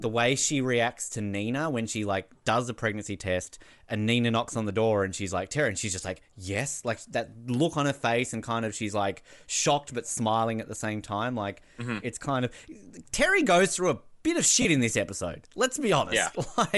the way she reacts to Nina when she like does the pregnancy test and Nina knocks on the door and she's like Tara and she's just like yes like that look on her face and kind of she's like shocked but smiling at the same time like mm-hmm. it's kind of Terry goes through a bit of shit in this episode let's be honest yeah.